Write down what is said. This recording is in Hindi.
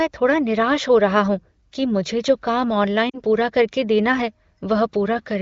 मैं थोड़ा निराश हो रहा हूँ कि मुझे जो काम ऑनलाइन पूरा करके देना है वह पूरा कर